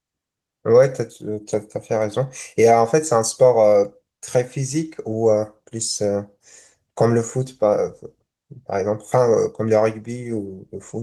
Ouais, t'as, euh, t'as, t'as fait raison. Et euh, en fait, c'est un sport euh, très physique ou euh, plus euh, comme le foot, par, euh, par exemple, enfin, euh, comme le rugby ou le foot.